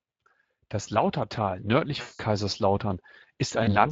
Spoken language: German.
Das Lautertal nördlich Kaiserslautern ist ein